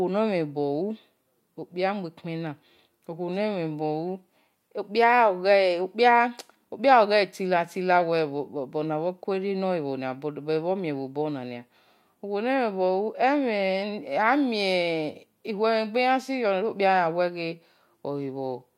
khuo nee mhen ebola okpia muekpen na okpia oghele tiha-tila owe bobho-rie nohebho nia, bolebhe mien bho-bole nia